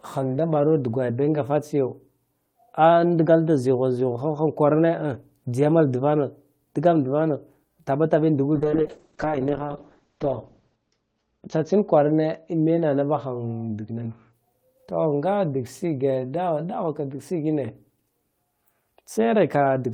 ha da baro dugwaya benga fatsiyo a digal da zighwa da zighwa ha in kwarane jiyamal divana digan divan tabatabin dig udane kai niha tsa tsin kwarane mena na bahe in dignana to nga disiga dagha ka